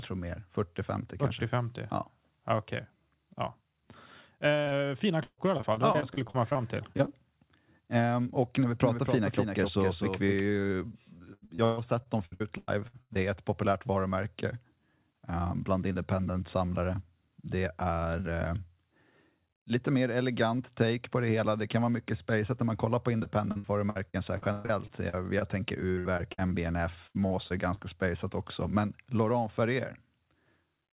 tror mer. 40-50 kanske. 40-50? Ja. Okej. Okay. Ja. Eh, fina klockor i alla fall. Det var ja. det jag skulle komma fram till. Ja. Um, och när vi pratar fina klockor så fick vi ju... Jag har sett dem förut live. Det är ett populärt varumärke um, bland independent-samlare. Det är... Uh, lite mer elegant take på det hela. Det kan vara mycket spacet när man kollar på independent-varumärken så generellt. Jag, jag tänker Urverk, MBNF, Mås är ganska spacet också. Men Laurent Ferrier?